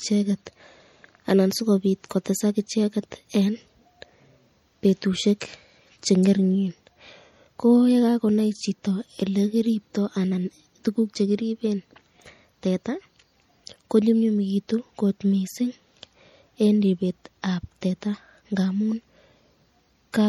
icheket anan sikobit kotesak icheket eng betushek che ngeringen ,ko yekakonai chito elekiribto anan tukuk chekiriben teta ko nyumnyumitou kot mising eng ribetab teta, ngamun